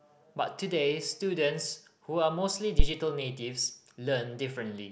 but today students who are mostly digital natives learn differently